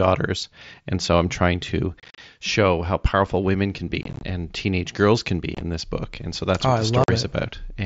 daughters. And so I'm trying to show how powerful women can be and, and teenage girls can be in this book. And so that's oh, what oh, the story's about.